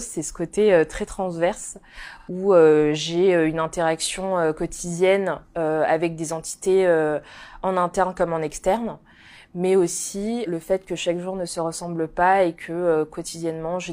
c'est ce côté très transverse où j'ai une interaction quotidienne avec des entités en interne comme en externe mais aussi le fait que chaque jour ne se ressemble pas et que euh, quotidiennement j'ai